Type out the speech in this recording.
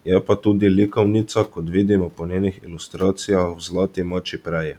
Je pa tudi likovnica, kot vidimo po njenih ilustracijah v Zlati mačji preji.